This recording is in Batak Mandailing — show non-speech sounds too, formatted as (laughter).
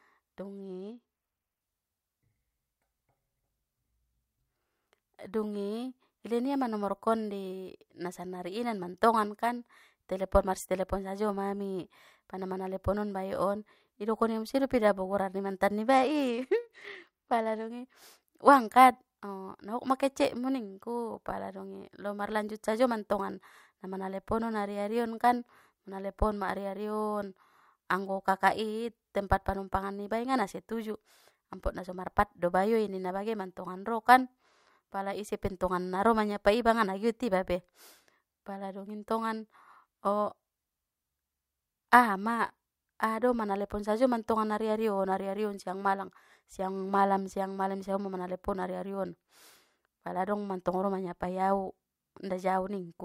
dungi. Dungi i len ia ma nomorkon di na sannari inan mantongan kan, telepon marsiteleponan sajo mami pa na manalepon on bayo on idokon ia muse dope dabo gorarni mantan nibai i (noise) pala dung i uangkat nagok ma kecekmu ningku pala dungi lao marlanjut sajo mantongan na manalepon on ari-arion kan manalepon ma ari-arion anggo kakak i tempat panumpangan nibai ngana setuju ampot na so marpat do bayoi ninna bagen mantongan ro kan, pala isepe ntongan na ro manyapai iba ngana giot ibabe pala dungi ntongan o, aha ma aha do manalepon sajo mantongan ari-ari on ari-ari on siang malang siang malam siang malam sajo manelepon ari-ari on pala dong mantong ro manyapai au inda jau ningku.